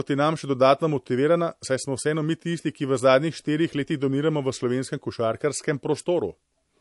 proti nam še dodatno motivirana, saj smo vseeno mi tisti, ki v zadnjih štirih letih dominiramo v slovenskem košarkarskem prostoru.